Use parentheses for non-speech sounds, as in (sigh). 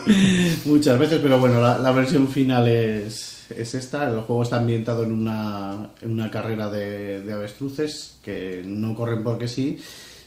(laughs) muchas veces, pero bueno, la, versión final es, esta. El juego está ambientado en una, en una carrera de, de, avestruces que no corren porque sí,